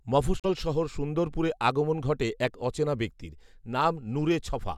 মফঃস্বল শহর সুন্দরপুরে আগমণ ঘটে এক অচেনা ব্যক্তির; নাম নূরে ছফা